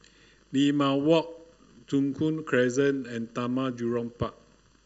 Limau Walk Joo Koon Crescent and Taman Jurong Park